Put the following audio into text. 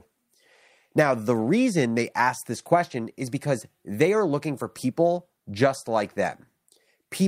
Now, the reason they ask this question is because they are looking for people just like them,